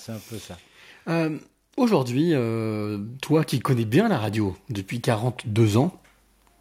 c'est un peu ça. Aujourd'hui, euh, toi qui connais bien la radio depuis 42 ans,